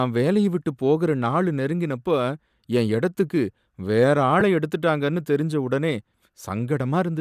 வேலையை விட்டு போகுர நாளு நெருங்கினப்ப என் இடத்துக்கு வேற ஆளை எடுத்துட்டாங்கன்னு தெரிஞ்ச உடனே சங்கடமா இருந்துச்சு.